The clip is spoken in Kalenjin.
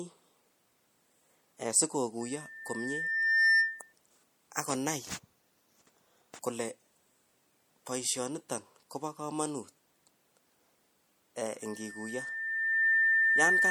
ee sikukuyo komye akonai kole boisyoni kobo kamanut kikuyo ak